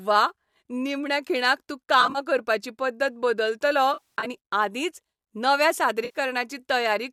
व्वा! निमण्या खिणाक तूं कामां करपाची पद्दत बदलतलो आनी आदींच नव्या सादरीकरणाची तयारी